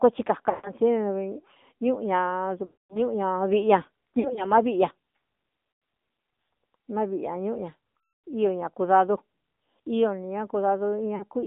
kuétsi kāka tsé ñꞌ ñav ꞌñúꞌu ñā má viꞌi ña má viꞌi ñā ñúꞌu ña í ña kudadú í ne ñá kudadu iña